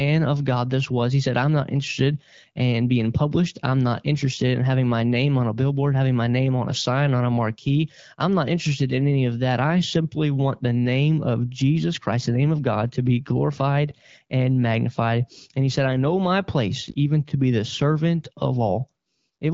man of God this was. He said, I'm not interested in being published. I'm not interested in having my name on a billboard, having my name on a sign, on a marquee. I'm not interested in any of that. I simply want the name of Jesus Christ, the name of God, to be glorified and magnified. And he said, I know my place, even to be the servant of all. It